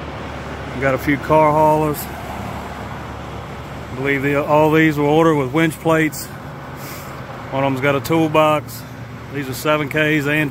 got a few car haulers. I believe the, all these were ordered with winch plates. One of them's got a toolbox. These are 7Ks and